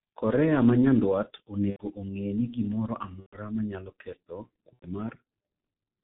Korea ma Nyanduat onego ong’e ni gimoro amora ma nyalo ketho kuwe mar